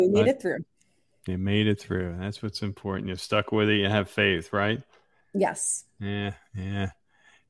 we made but it through. You made it through. That's what's important. You're stuck with it. You have faith, right? Yes. Yeah. Yeah.